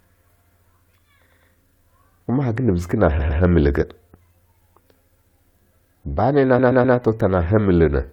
kuma hage nab ziki na hamil eh geh, bana en na tho tha na hamil eh neh!